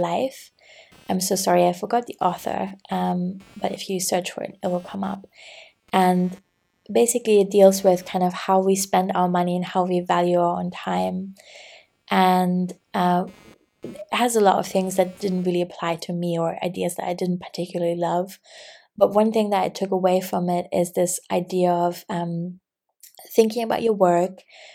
Life. I'm so sorry I forgot the author, um, but if you search for it, it will come up. And basically, it deals with kind of how we spend our money and how we value our own time, and uh, has a lot of things that didn't really apply to me or ideas that I didn't particularly love. But one thing that I took away from it is this idea of um, thinking about your work,